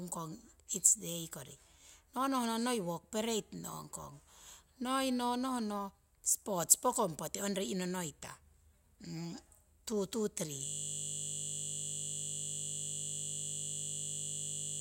each day kori nonohno noi work pereit nongkong noi nonohno sports pokong poti two to three